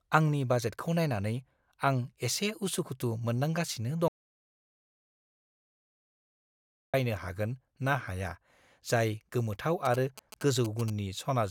आंनि बाजेटखौ नायनानै, आं एसे उसुखुथु मोनदांगासिनो दं बायनो हागोन ना हाया जाय गोमोथाव आरो गोजौ गुननि सनाजों